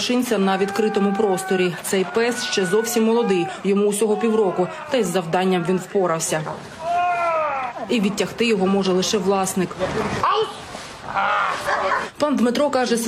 злочинця на відкритому просторі. Цей пес ще зовсім молодий, йому усього півроку, та й з завданням він впорався. І відтягти його може лише власник. Ha ha! Пан Дмитро каже,